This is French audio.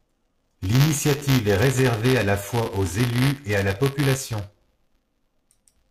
L'initiative est réservée à la fois aux élus et à la population.